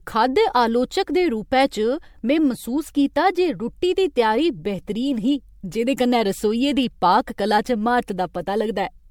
खाद्य आलोचक दे रूपै च, में मसूस कीता जे रुट्टी दी त्यारी बेहतरीन ही, जेह्दे कन्नै रसोइये दी पाक कला च म्हारत दा पता लगदा ऐ।